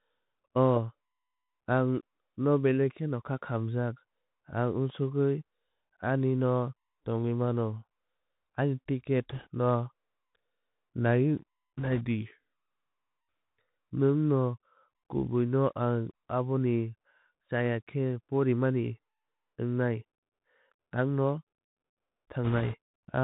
Oh ang no belai kheno khá khamjak ang uansugui ani no tongwi mano. Ani ticket no nai nai di. Nwng no kubui no ang abono chaya khe porimani wngnai ang no thángnai.